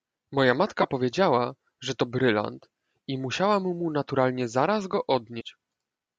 "Moja matka powiedziała, że to brylant i musiałam mu naturalnie zaraz go odnieść."